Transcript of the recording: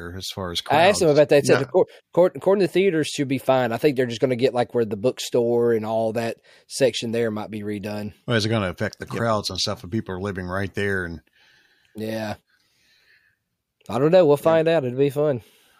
as far as crowds. I asked them about that. Said the court, according to the theaters should be fine. I think they're just going to get like where the bookstore and all that section there might be redone. Well, is it going to affect the crowds and stuff? And people are living right there, and yeah, I don't know. We'll find yeah. out. It'll be fun.